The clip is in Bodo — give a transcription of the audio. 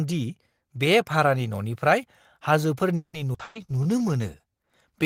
दि बे भारानि न'निफ्राय हाजोफोरनि नुथाय नुनो मोनो।